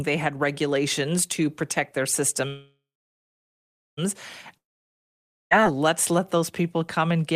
they had regulations to protect their systems. yeah, let's let those people come and